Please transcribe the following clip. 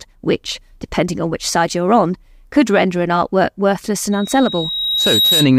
which, depending on which side you're on, could render an artwork worthless and unsellable. So, turning